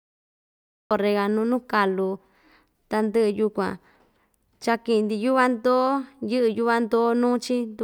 oreganu nuu kalu ta ndɨꞌɨ yukuan chakiꞌi‑ndi yuvando yɨꞌɨ yuvando nuu‑chi